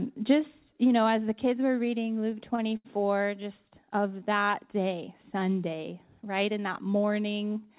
just, you know, as the kids were reading Luke 24, just of that day, Sunday, right, in that morning,